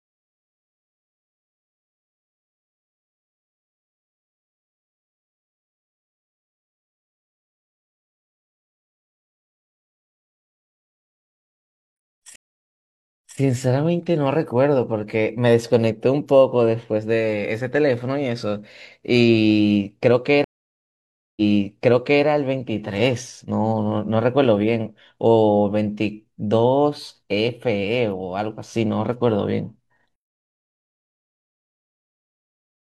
Sinceramente no recuerdo porque me desconecté un poco después de ese teléfono y eso. Y creo que era el 23 no, no, no recuerdo bien. O 22FE o algo así, no recuerdo bien.